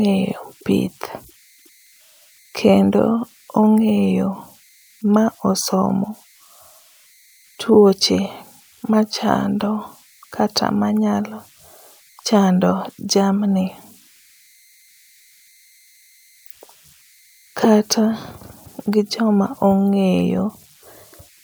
mong'eyo pith kendo ong'eyo ma osomo tuoche machando kata manyalo chando jamni, kata gi joma ong'eyo